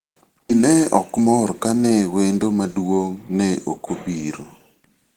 ne ok mor kane wendo maduong' ne ok obiro.